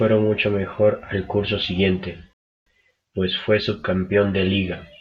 fueron mucho mejor al curso siguiente, pues fue subcampeón de liga.